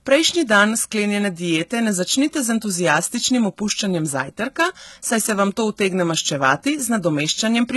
Prejšnji dan sklenjene diete ne začnite z entuziastičnim opuščanjem zajtrka, saj se vam to utegne maščevati z nadomeščanjem